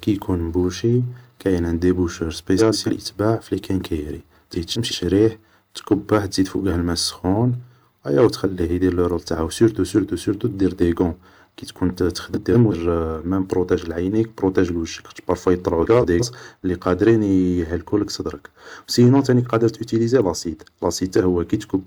كي يكون مبوشي, كاين ان ديبوشور سبيسيال يتباع في لي كانكايري, تمشي تشريه, تكبه, تزيد فوقه الما سخون, أيا و تخليه يدير لو رول تاعه, و سيرتو سيرتو دير دي قون, كيتكون تخدم و دير مام بروتاج لعينيك و بروتاج لوجك, خطش بارفوا يطلعو دي قاز, لي قادرين يهلكولك صدرك, سينون قادر تاني تاوتيليزي لاصيد, لاصيد تا هو كي تكبه